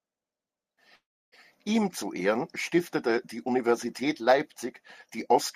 Ihm zu Ehren stiftete die Universität Leipzig die